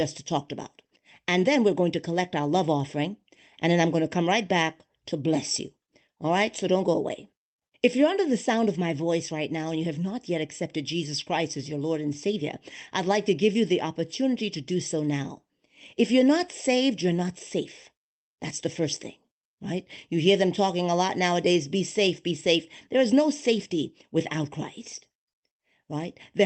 just talked about. And then we're going to collect our love offering. And then I'm going to come right back to bless you. All right. So don't go away. If you're under the sound of my voice right now and you have not yet accepted Jesus Christ as your Lord and Savior, I'd like to give you the opportunity to do so now. If you're not saved, you're not safe. That's the first thing, right? You hear them talking a lot nowadays be safe, be safe. There is no safety without Christ, right? The